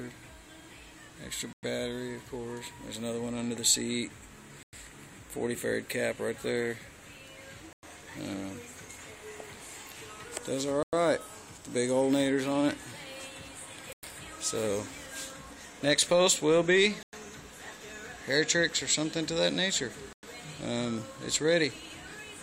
extra battery, of course. There's another one under the seat, 40 farad cap right there. does um, alright. The big old naders on it. So, next post will be hair tricks or something to that nature. Um, it's ready.